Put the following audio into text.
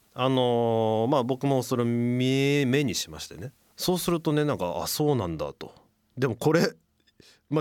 あのー、まあ僕もそれ目にしましてねそうするとねなんかあそうなんだとでもこれまあ